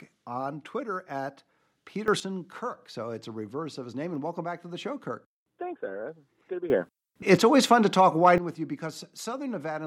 on Twitter at Peterson Kirk. So it's a reverse of his name. And welcome back to the show, Kirk. Thanks, Ira. good to be here. It's always fun to talk wine with you because Southern Nevada